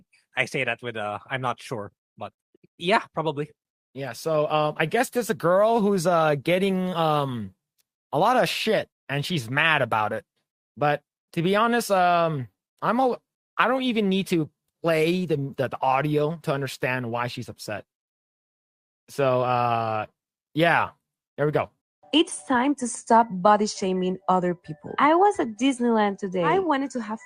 I say that with uh I'm not sure, but yeah, probably. Yeah. So um I guess there's a girl who's uh getting um a lot of shit and she's mad about it. But to be honest, um I'm a I don't even need to play the, the, the audio to understand why she's upset. So uh yeah, there we go. It's time to stop body shaming other people. I was at Disneyland today. I wanted to have